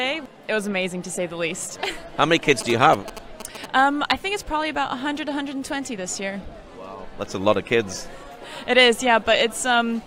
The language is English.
It was amazing to say the least. How many kids do you have? Um, I think it's probably about 100, 120 this year. Wow, that's a lot of kids. It is, yeah, but it's um,